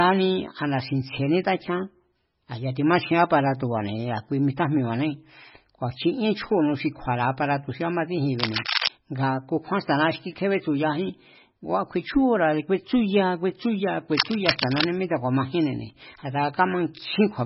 jendání, a na̱xíntsji̱e̱ní takjiaán, a ya̱ timáchjen áparato̱ba̱ne̱ a kui mitjamioo̱ané. Ku̱a̱kji íén nchjóo̱nu xi kju̱a̱ra̱ aprato̱ xi ámatsíjienbi̱ne̱ nga kukjúán xta̱na xí kjé bétsu̱yajín, kua̱ kju̱e̱chú ora̱ kuetsúya, kuetsúya xta̱nané míta ku̱a̱majínnine̱ a̱ta kámankjín